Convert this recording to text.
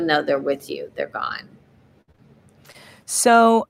though they're with you, they're gone. So